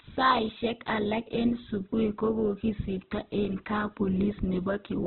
Saishek alak eng subui, kokokisipto eng kap polis nebo